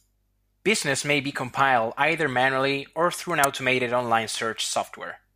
Business may be compiled either manually or through an automated online search software.